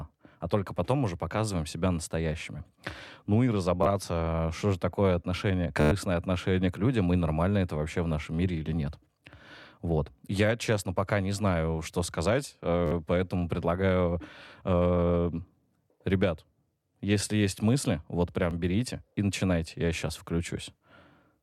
а только потом уже показываем себя настоящими. Ну и разобраться, что же такое отношение, корыстное отношение к людям, и нормально это вообще в нашем мире или нет. Вот. Я, честно, пока не знаю, что сказать, э, поэтому предлагаю, э, ребят, если есть мысли, вот прям берите и начинайте. Я сейчас включусь.